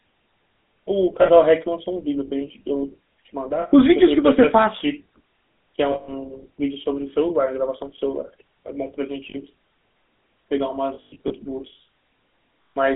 O Casal Rec lançou um vídeo pra gente, eu vou te mandar, Os vídeos que depois pra gente você gente faz. assistir, que é um vídeo sobre o celular, gravação do celular. É bom pra gente pegar umas dicas boas. Mas